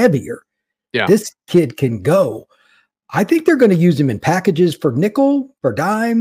heavier. Yeah. This kid can go. I think they're going to use him in packages for nickel, for dime,